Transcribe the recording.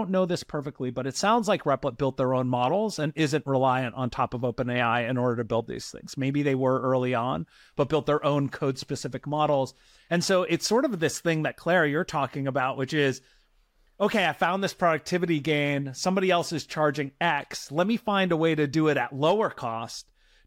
know this perfectly, but it sounds like Replit built their own models and isn't reliant on top of OpenAI in order to build these things. Maybe they were early on, but built their own code specific models. And so it's sort of this thing that Claire, you're talking about, which is, okay, I found this productivity gain. Somebody else is charging X. Let me find a way to do it at lower cost.